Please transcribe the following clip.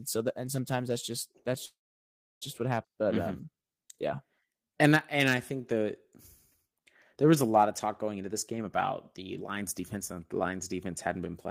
so the, and sometimes that's just that's just what happens. But mm-hmm. um, yeah, and and I think that there was a lot of talk going into this game about the Lions defense and the Lions defense hadn't been playing